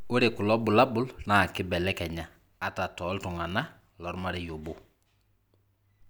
ore kulo bulabul na kibelekenya, ata toltungana lomarei oboo.